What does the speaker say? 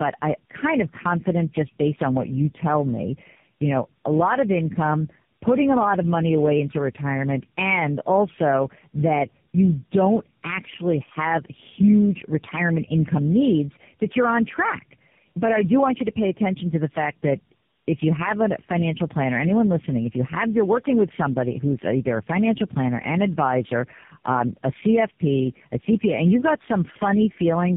I kind of confident just based on what you tell me, you know, a lot of income, putting a lot of money away into retirement, and also that you don't actually have huge retirement income needs, that you're on track. But I do want you to pay attention to the fact that if you have a financial planner, anyone listening, if you have, you're working with somebody who's either a financial planner, an advisor, um, a CFP, a CPA, and you've got some funny feeling